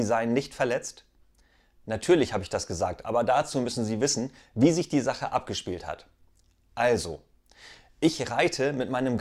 seien nicht verletzt? Natürlich habe ich das gesagt, aber dazu müssen Sie wissen, wie sich die Sache abgespielt hat. Also, ich reite mit meinem